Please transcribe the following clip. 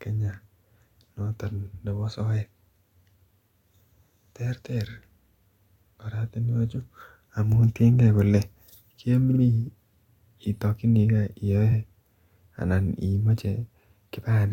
Kenya noton nebo soet terter oratinewechu amun tienge kole kemi itokyinige iyoe anan imoche kibandet